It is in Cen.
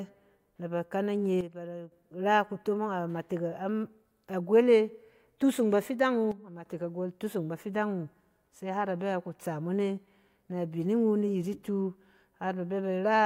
nɛ ba kana nye ba da ra kutomong, a matek am-a gwel e, tusung bafidang wu, a matek agwel tusung bafidang wu, so har abɛ ku tsɛ mone ne bining wu ni yit itu, har ba bɛ be ra